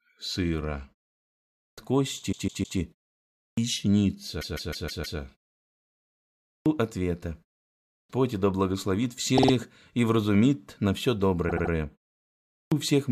сыра, кости поясница. ответа. Господь да благословит всех и вразумит на все доброе. у всех